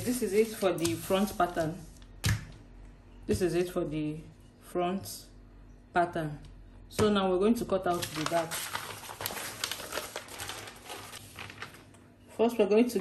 this is it for the front pattern this is it for the front pattern so now we're going to cut out the back first we're going to